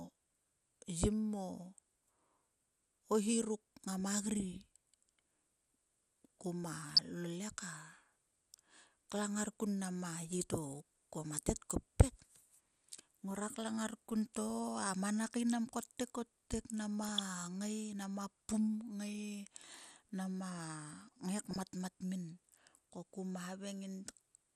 yim o o hi ruk ngama gri ka klang ngar ogun mnam a ye to ta koppet to a mana kain nam kottek kottek na pum kngai ngmata mat mim ko kuma havaing nginte